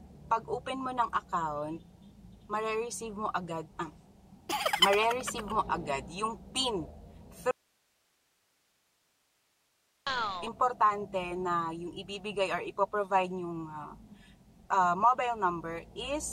pag open mo ng account, mare-receive mo agad ang ah, mare-receive mo agad yung PIN importante na yung ibibigay or ipoprovide yung uh, uh, mobile number is